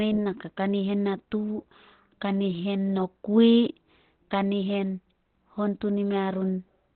naka, kanihen natu, kanihen nokui, kanihen hon tun imea run